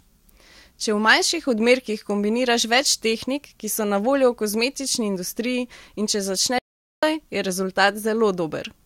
Če v manjših odmerkih kombiniraš več tehnik, ki so na voljo v kozmetični industriji, in če začneš zgodaj, je rezultat zelo dober.